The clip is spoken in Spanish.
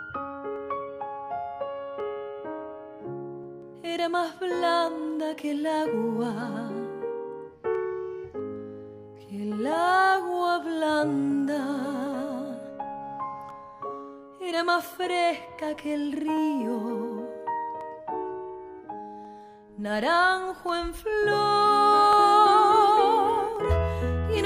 era más blanda que el agua, que el agua blanda, era más fresca que el río, naranjo en flor y en